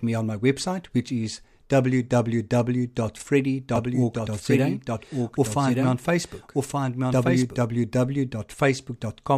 me on my website, which is www.freddie.org.za, or find me on Facebook, www.facebook.com